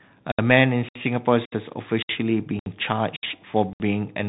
a man in Singapore has officially been charged for being